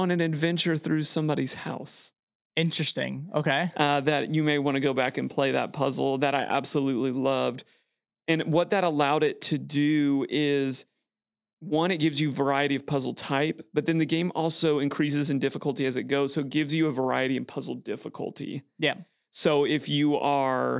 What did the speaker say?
on an adventure through somebody's house. Interesting. Okay. Uh, that you may want to go back and play that puzzle that I absolutely loved. And what that allowed it to do is one, it gives you variety of puzzle type, but then the game also increases in difficulty as it goes. So it gives you a variety in puzzle difficulty. Yeah. So if you are